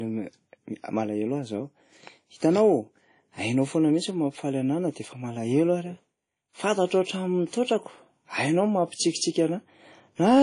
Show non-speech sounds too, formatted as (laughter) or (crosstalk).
an- (hesitation) malahelo aza aho. Hitanao, hainao foana mihitsy ny mampifaly anahy na de efa malahelo ary ahy. Fantatrao hatramin'ny toetrako, hainao ny mampitsikitsiky anahy. Na